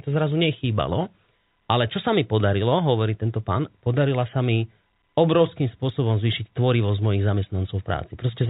im to zrazu nechýbalo. Ale čo sa mi podarilo, hovorí tento pán, podarila sa mi obrovským spôsobom zvýšiť tvorivosť mojich zamestnancov v práci. Proste